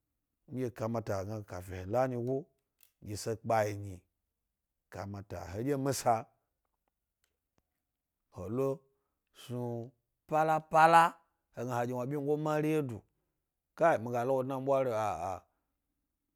nɗye kamata kafin he la nyigo ɗye se pka yi, kamata hedye misa he lo snu palapa la he gna hadye wna byingo mari wye no, kayi mi ga la wo dna mi ɓwari’o a-aha